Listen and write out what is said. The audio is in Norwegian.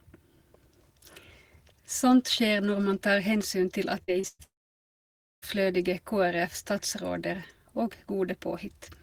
Sånt skjer når man tar hensyn til ateister, overflødige KrF-statsråder og gode påhitt.